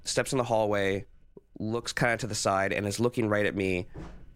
steps in the hallway, looks kind of to the side, and is looking right at me